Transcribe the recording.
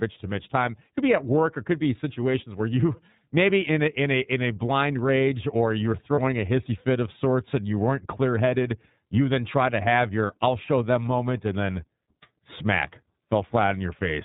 bitch to Mitch time. Could be at work or could be situations where you maybe in a, in a, in a blind rage or you're throwing a hissy fit of sorts and you weren't clear headed. You then try to have your I'll show them moment and then smack, fell flat on your face,